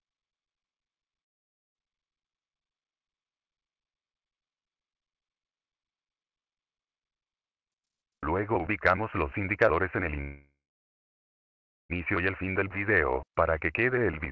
Luego ubicamos los indicadores en el inicio y el fin del video, para que quede el